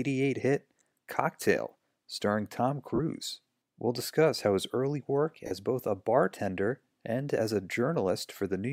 hit Cocktail, starring Tom Cruise. We'll discuss how his early work as both a bartender and as a journalist for the New